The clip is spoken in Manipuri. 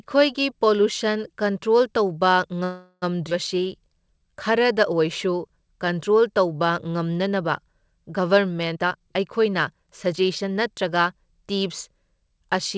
ꯑꯩꯈꯣꯏꯒꯤ ꯄꯣꯂꯨꯁꯟ ꯀꯟꯇ꯭ꯔꯣꯜ ꯇꯧꯕ ꯉꯝꯗ꯭ꯔꯤꯕꯁꯤ ꯈꯔꯗ ꯑꯣꯏꯁꯨ ꯀꯟꯇ꯭ꯔꯣꯜ ꯇꯧꯕ ꯉꯝꯅꯅꯕ ꯒꯚꯔꯃꯦꯟꯠꯇ ꯑꯩꯈꯣꯏꯅ ꯁꯖꯦꯁꯟ ꯅꯠꯇ꯭ꯔꯒ ꯇꯤꯞꯁ ꯑꯁ